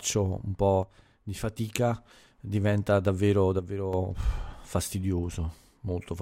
faccio un po' di fatica diventa davvero, davvero fastidioso, molto